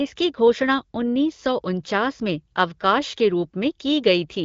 इसकी घोषणा उन्नीस सौ उनचास में अवकाश के रूप में की गई थी।